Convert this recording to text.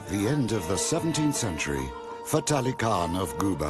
the end of the 17th century, Fatali Khan of Guba